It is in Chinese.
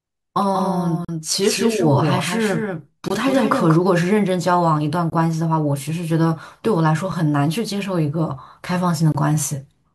嗯，其实我还是不太认可，如果是认真交往一段关系的话，我其实觉得对我来说很难去接受一个开放性的关系。